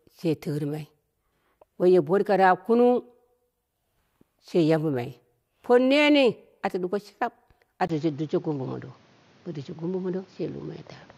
she ta tɨrghmai boye bonko raap kunung she yambɨmai por neetni ata ɗuko sharap ata dushe gombi mondo, bo dushe gombi mondo shi humai da,